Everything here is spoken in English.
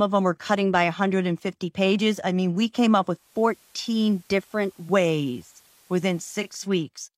of them were cutting by 150 pages. I mean, we came up with 14 different ways within six weeks